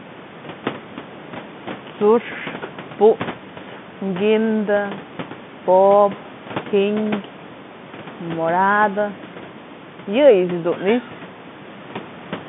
Tsu'uxë, putsë, guinda, po'obë, giñ, morado, yëyëch dun i'ixë.